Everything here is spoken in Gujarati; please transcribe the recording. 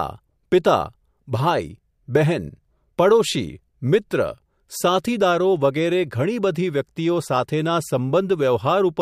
પિતા, ભાઈ, બહેન, પડોશી, મિત્ર, સાથીદારો વગેરે ઘણીબધી વ્યક્તિઓ સાથેના સંબંધ વ્યવહાર ઉપર